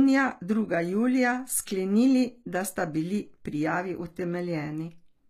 junija, druga julija, sklenili, da sta bili prijavi utemeljeni.